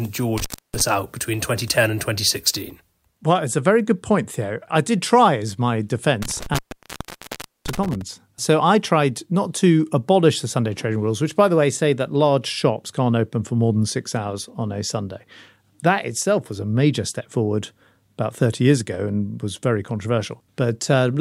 George this out between 2010 and 2016? Well, it's a very good point, Theo. I did try as my defence, Commons. So I tried not to abolish the Sunday trading rules, which, by the way, say that large shops can't open for more than six hours on a Sunday. That itself was a major step forward about 30 years ago and was very controversial. But uh,